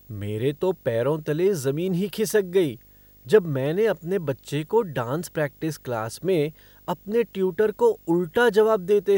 मेरे तो पैरों तले ज़मीन ही खिसक गई जब मैंने अपने बच्चे को डांस प्रैक्टिस क्लास में अपने ट्यूटर को उल्टा जवाब देते